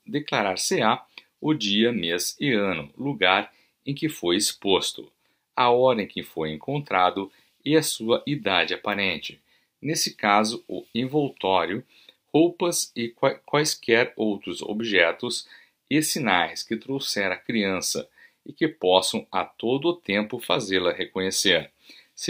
Declarar-se-á o dia, mês e ano, lugar em que foi exposto, a hora em que foi encontrado e a sua idade aparente. Nesse caso, o envoltório, roupas e quaisquer outros objetos e sinais que trouxer a criança e que possam a todo o tempo fazê-la reconhecer,